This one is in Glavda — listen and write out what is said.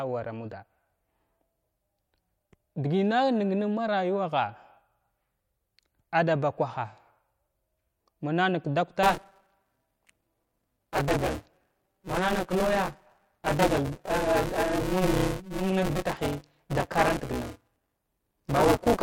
wara ammuda dəgəy nagnən marayuwagha aɗabakwaha ma na nəg ka doclala adagal mana nəg ka lawya adagal da a a a məng nəy məng na dəgataha dagal məng na dəgətahi da krant nəng baway kukwar